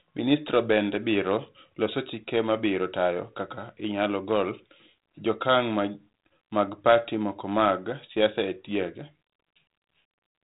Ministrino bende biro loso chike ma biro tayo kaka inyalo gol jokanyo mag pati moko mag siasa e tijegi.